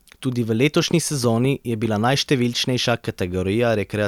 Tudi v letošnji sezoni je bila najštevilčnejša kategorija